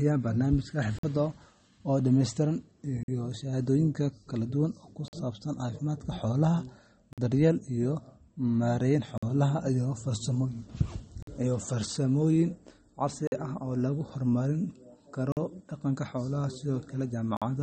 barnaamijyo xirfadeed oo dhameystiran iyo shahaadooyin kala duwan oo ku saabsan caafimaadka xoolaha, daryeelka iyo maareynta xoolaha, iyo farsamooyinka casriga ah ee lagu horumarin karo dhaqaalaha xoolaha. Sidoo kale, jaamacadda